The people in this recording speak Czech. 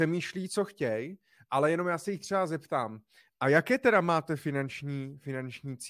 přemýšlí, co chtějí, ale jenom já se jich třeba zeptám, a jaké teda máte finanční, finanční